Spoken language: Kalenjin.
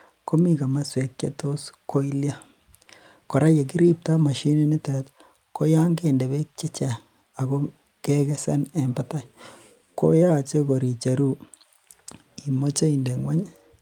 komii komoswek chetos koilio kora yoon kende beek chechang ak ko kekesen en batai ko yoche kor icheru imoche inde ngweny